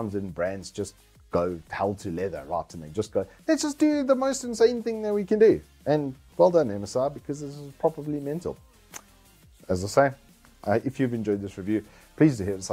in brands, just go hell to leather, right? And they just go, let's just do the most insane thing that we can do. And well done, MSI, because this is probably mental. As I say, uh, if you've enjoyed this review, please do hit us